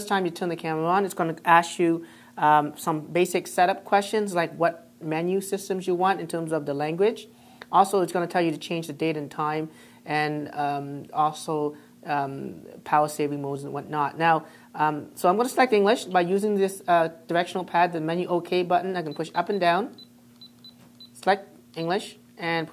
time you turn the camera on, it's going to ask you um, some basic setup questions like what menu systems you want in terms of the language. Also, it's going to tell you to change the date and time and um, also um, power saving modes and whatnot. Now, um, so I'm going to select English by using this uh, directional pad, the menu OK button. I can push up and down, select English, and